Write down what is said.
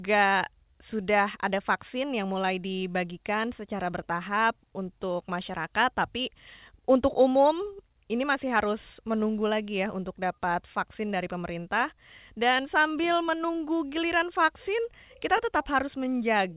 juga sudah ada vaksin yang mulai dibagikan secara bertahap untuk masyarakat tapi untuk umum ini masih harus menunggu lagi ya untuk dapat vaksin dari pemerintah. Dan sambil menunggu giliran vaksin, kita tetap harus menjaga